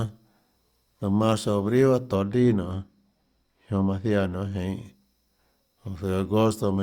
zøhå marzo abril bahâ tohå lià nonê jonã manã ziaã nonê jinhå çounã zøhå agosto manã